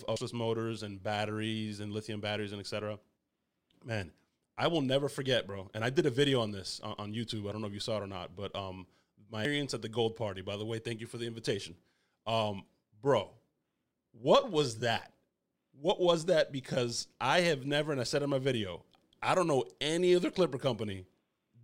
of brushless motors and batteries and lithium batteries and etc man i will never forget bro and i did a video on this on, on youtube i don't know if you saw it or not but um, my experience at the gold party by the way thank you for the invitation um, bro what was that what was that because i have never and i said in my video i don't know any other clipper company